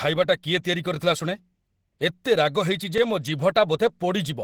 ଖାଇବାଟା କିଏ ତିଆରି କରିଥିଲା ଶୁଣେ? ଏତେ ରାଗ ହେଇଚି ଯେ ମୋ' ଜିଭଟା ବୋଧେ ପୋଡ଼ି ଯିବ ।